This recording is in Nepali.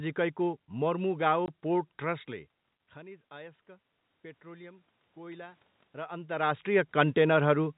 नजिकैको मोर्मुगाओ पोर्ट ट्रस्टले खनिज अयस्क, पेट्रोलियम, कोइला र अन्तर्राष्ट्रिय कन्टेनरहरू